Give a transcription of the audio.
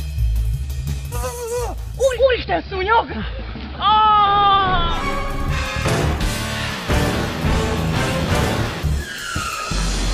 Úristen, szúnyog! Ah!